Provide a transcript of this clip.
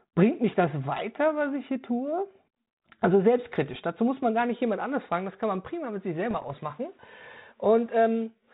Bringt mich das weiter, was ich hier tue? Also selbstkritisch. Dazu muss man gar nicht jemand anders fragen. Das kann man prima mit sich selber ausmachen. Und ähm,